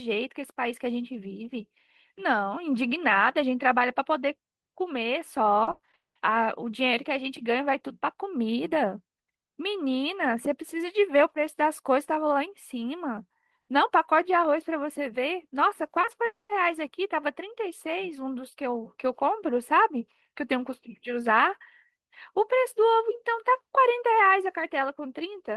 jeito, com esse país que a gente vive? Não, indignada. A gente trabalha para poder comer só. Ah, o dinheiro que a gente ganha vai tudo para comida. Menina, você precisa de ver o preço das coisas, estava lá em cima. Não, pacote de arroz para você ver. Nossa, quase 40 reais aqui, tava 36. um dos que eu, que eu compro, sabe? Que eu tenho o costume de usar. O preço do ovo, então, tá 40 reais a cartela com 30.